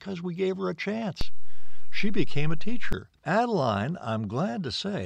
because we gave her a chance. She became a teacher. Adeline, I'm glad to say,